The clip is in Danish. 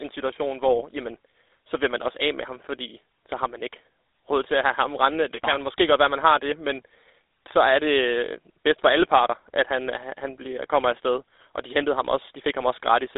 en situation, hvor jamen, så vil man også af med ham, fordi så har man ikke råd til at have ham rendende. Det kan ja. måske godt være, man har det, men så er det bedst for alle parter, at han, han bliver, kommer afsted. Og de hentede ham også, de fik ham også gratis, så